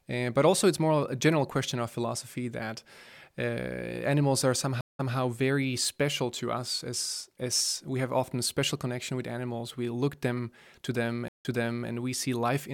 Uh, but also, it's more a general question of philosophy that uh, animals are somehow very special to us, as as we have often a special connection with animals. We look them to them, and we see life